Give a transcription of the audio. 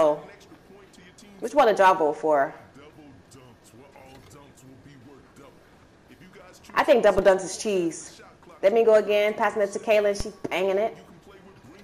though? Which one did y'all vote for? I think double dunks is cheese. Let me go again, passing it to Kaylin. She's banging it.